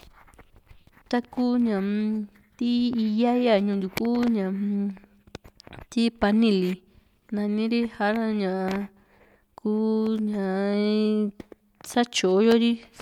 takuu ti íyaa yaa ñuu ntiu ku ti panili naniri sa´ra ña kuu ña satyo yo risa´ra